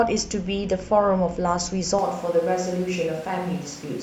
is to be the forum of last resort for the resolution of family disputes